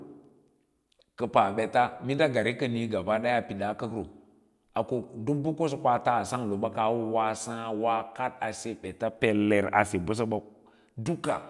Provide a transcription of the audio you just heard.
ka pa ɓeta minda gari niu gaba daya a píɗad kəkoo a ko bə kosə koa tas sanglo sǎǎd ɓa a woa saã a kaɗ a se ɓeta peler a se bəsəɓa duka